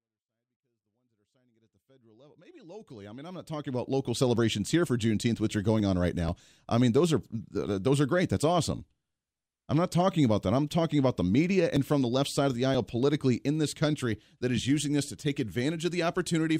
other side because the ones that are signing it at the federal level, maybe locally. I mean, I'm not talking about local celebrations here for Juneteenth, which are going on right now. I mean, those are those are great. That's awesome. I'm not talking about that. I'm talking about the media and from the left side of the aisle politically in this country that is using this to take advantage of the opportunity